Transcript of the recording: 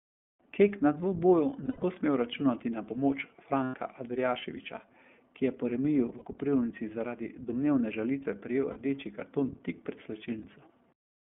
Kek na dvoboju ne bo smel računati na pomoč Franka Andrijaševića, ki je po remiju Koprivnici zaradi domnevne žalitve prejel rdeči karton tik pred slačilnico.